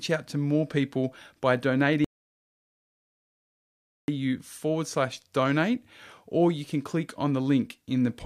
out to more people by donating forward slash donate, or you can click on the link in the